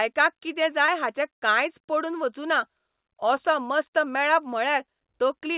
गिरायकांक कितें जाय हाचें कांयच पडून वचूना असो मस्त मेळप म्हळ्यार तकली